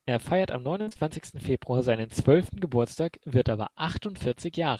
Er feiert am neunundzwanzigsten Februar seinen zwölften Geburtstag, wird aber achtundvierzig Jahre